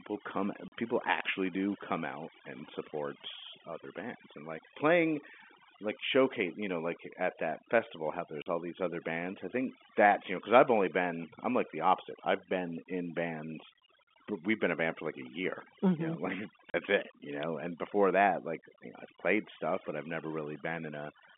people come people actually do come out and support other bands and like playing like showcase, you know, like at that festival how there's all these other bands. I think that's, you know, cuz I've only been I'm like the opposite. I've been in bands we've been a band for like a year. Mm-hmm. You know, like that's it. You know, and before that, like you know, I've played stuff, but I've never really been in a